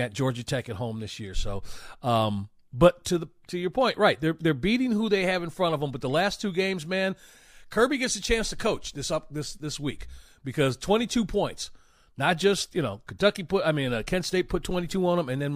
got Georgia Tech at home this year, so. um but to the to your point, right? They're they're beating who they have in front of them. But the last two games, man, Kirby gets a chance to coach this up this this week because 22 points, not just you know Kentucky put. I mean, uh, Kent State put 22 on them, and then